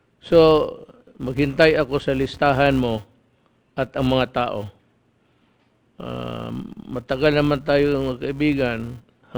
So, maghintay ako sa listahan mo at ang mga tao uh, matagal naman tayo magkaibigan